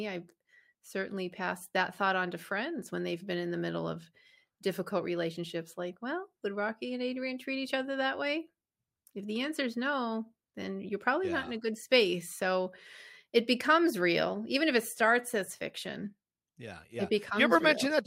I've certainly passed that thought on to friends when they've been in the middle of difficult relationships. Like, well, would Rocky and Adrian treat each other that way? If the answer is no, then you're probably yeah. not in a good space. So it becomes real, even if it starts as fiction yeah, yeah. It becomes. You ever mention that